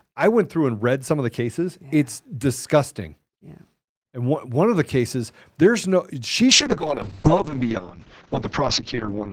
I went through and read some of the cases. Yeah. It's disgusting. Yeah. And one, one of the cases, there's no, she should have gone above and beyond what the prosecutor wanted